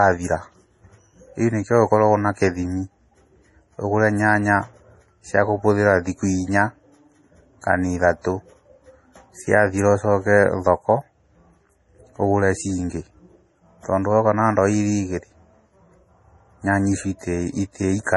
rĩũ nĩkĩo gũkoragwa na kĩthimi, ũgũre nyanya cia kũhũthiĩra thukũ inya kana ithatũ, ciathira ũcoke thoko ũgũre cingĩ, tondũ woka na ndoo irĩ igĩrĩ, nyanya icio itĩikara